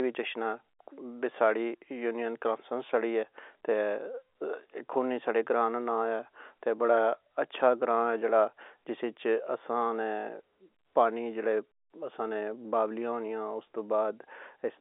وچ اچھنا۔ بیساژی یونین کونسل ساڑی اے۔ تے کھن نی ساڈے گراں دا نام اے۔ تے بڑا اچھا گراں ہے جیڑا جس وچ اسساں میں پانی جیڑے اسساں نے باولیاں ہونیاں آں، استو بعد اس